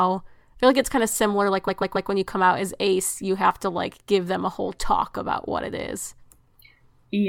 i feel like it's kind of similar like when you come out as ace you have to like give them a whole talk about what it is